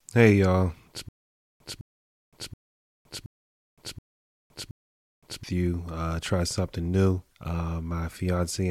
Hey, y'all. It's with you, uh, try something new. Uh, my fiance